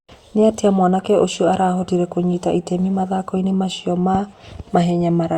Nĩatia mwanake ũcio arahotire kũnyita itemi mathakoinĩ macio ma mahenya